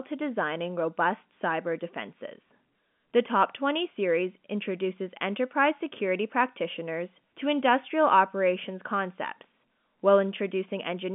to designing robust cyber defenses. The Top 20 series introduces enterprise security practitioners to industrial operations concepts, while introducing engineering